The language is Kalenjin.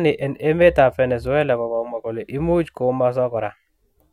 en emet ab Venezuela kogamwa kole imuch kogomoso kora.